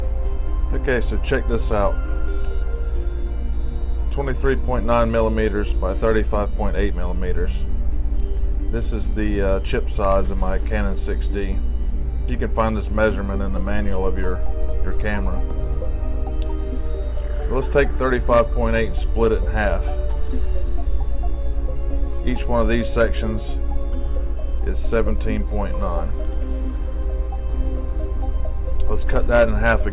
Okay, so check this out. 23.9 millimeters by 35.8 millimeters. This is the uh, chip size of my Canon 6D. You can find this measurement in the manual of your, your camera. Let's take 35.8 and split it in half. Each one of these sections is 17.9. Let's cut that in half